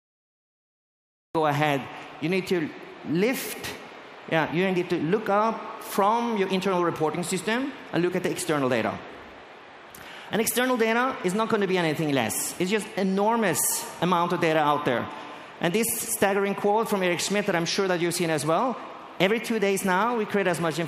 go ahead, you need to lift. Yeah, you need to look up from your internal reporting system and look at the external data. And external data is not going to be anything less. It's just enormous amount of data out there. And this staggering quote from Eric Schmidt that I'm sure that you've seen as well, every two days now, we create as much